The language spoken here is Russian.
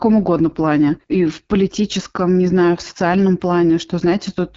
каком угодно плане, и в политическом, не знаю, в социальном плане, что, знаете, тут